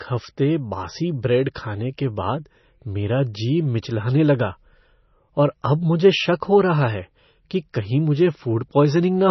हफ्ते बासी ब्रेड खाने के बाद मेरा जी मिचलाने लगा और अब मुझे शक हो रहा है कि कहीं मुझे फ़ूड पॉइज़निंग न